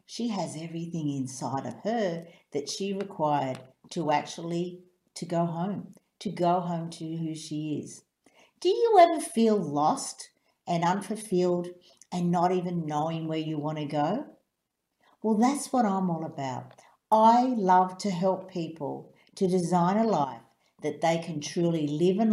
She has everything inside of her that she required to actually to go home, to go home to who she is. Do you ever feel lost? and unfulfilled and not even knowing where you want to go? Well, that's what I'm all about. I love to help people to design a life that they can truly live and